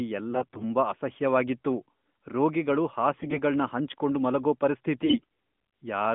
ಎಲ್ಲಾ ತುಂಬಾ ಅಸಹ್ಯವಾಗಿತ್ತು. ರೋಗಿಗಳು ಹಾಸಿಗೆಗಳ್ನ ಹಂಚ್ಕೊಂಡ್ ಮಲ್ಗೋ ಪರಿಸ್ಥಿತಿ..